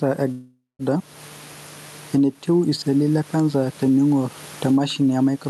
e gallbladder (enetieu iseli lecanser teningor te mashini e